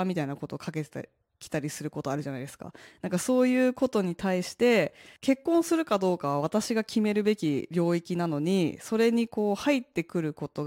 ーみたいなことをかけて来たりすることあるじゃないですか。なんかそういうことに対して、結婚するかどうかは私が決めるべき領域なのに、それにこう入ってくること